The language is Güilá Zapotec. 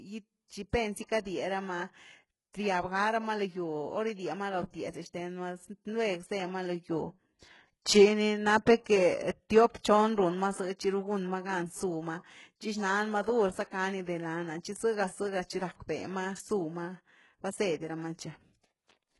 tchi pénzy cadie rama riab ga rama lo gyw hor ni gydiema lo btiez’e xten ma lueg ze ma lo gyw tchi ni nap que tiop tchon run ma zë tchi ru gun ma gan zú má tchi xnan ma dur za cani deland’a tchi zega zega tchi rackbe ma zuma vazé di rama tchi.